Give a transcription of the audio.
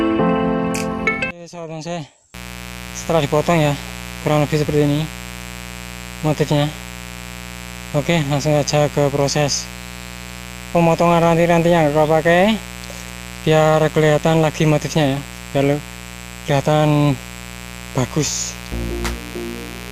sahabat saya setelah dipotong ya kurang lebih seperti ini motifnya oke langsung saja ke proses pemotongan ranting nantinya nggak pakai biar kelihatan lagi motifnya ya biar kelihatan bagus